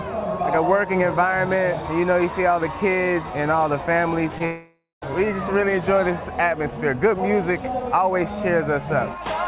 like a working environment. You know, you see all the kids and all the families We just really enjoy this atmosphere. Good music always cheers us up.